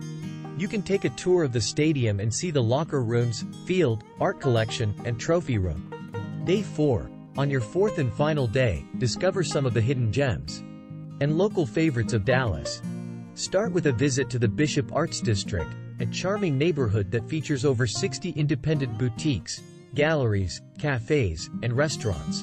team. You can take a tour of the stadium and see the locker rooms, field, art collection, and trophy room. Day 4. On your fourth and final day, discover some of the hidden gems and local favorites of Dallas. Start with a visit to the Bishop Arts District, a charming neighborhood that features over 60 independent boutiques, galleries, cafes, and restaurants.